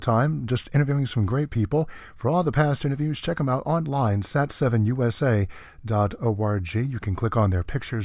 time just interviewing some great people. For all the past interviews, check them out online, sat7usa.org. You can click on their pictures